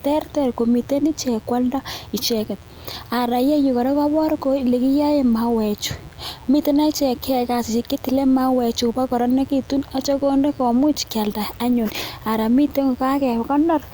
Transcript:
cheterter komiten ichek kwaldo icheket iyeyu koraa kokabar yekiyaen mauwek Chu miten ichek cheyae kasishek chetile mauwek komengekitun akitya konde komuch kwalda anyun anan miten kokakekonor